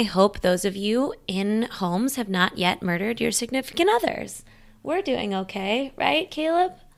hope those of you in homes have not yet murdered your significant others. We're doing okay, right, Caleb?